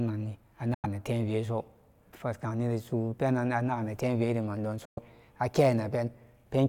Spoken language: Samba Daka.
faganni anagenen teveso sakaniri so penan anaganen tumveri mandon so akenenpen